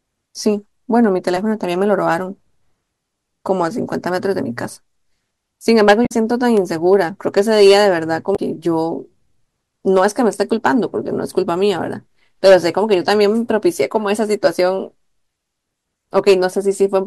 Sí, bueno, mi teléfono también me lo robaron, como a 50 metros de mi casa. Sin embargo, siento tan insegura. Creo que ese día de verdad como que yo, no es que me esté culpando, porque no es culpa mía, ¿verdad? Pero sé como que yo también propicié como esa situación. Ok, no sé si sí fue un